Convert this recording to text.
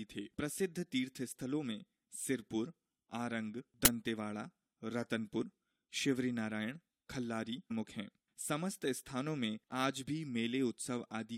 थे प्रसिद्ध तीर्थ स्थलों में सिरपुर आरंग दंतेवाड़ा रतनपुर शिवरी नारायण खल्लारी प्रमुख हैं समस्त स्थानों में आज भी मेले उत्सव आदि